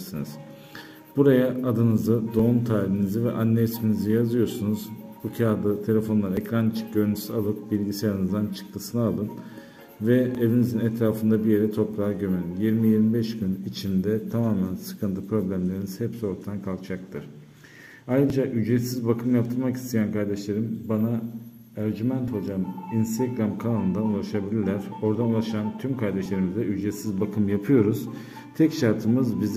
Buraya adınızı, doğum tarihinizi ve anne isminizi yazıyorsunuz bu kağıdı telefondan ekran çık görüntüsü alıp bilgisayarınızdan çıktısını alın ve evinizin etrafında bir yere toprağa gömün. 20-25 gün içinde tamamen sıkıntı problemleriniz hepsi ortadan kalkacaktır. Ayrıca ücretsiz bakım yaptırmak isteyen kardeşlerim bana Ercüment Hocam Instagram kanalından ulaşabilirler. Oradan ulaşan tüm kardeşlerimize ücretsiz bakım yapıyoruz. Tek şartımız